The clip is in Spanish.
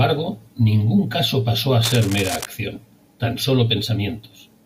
embargo, ningún caso pasó a ser mera acción, tan solo pensamientos.